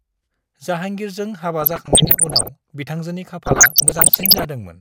जाहांगीरजों हाबा जाखांनायनि उनाव बिथांजोनि खाफाला मोजांसिन जादोंमोन।